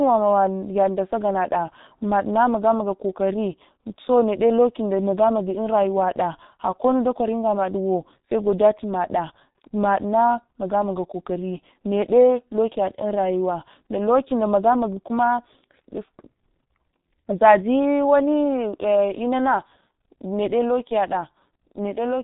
konnuwamowo yad nasegangada madna magamaga kokari so neehe luckiya magamagayun un rayuwada, hakonnu dakori unga maduwa segodiya tu maɗɗa, maɗna magamagat tukokari niche lucky yad unrayuwa, luck yunɗa magamaga kumma dzdzwani inana neta lucky yada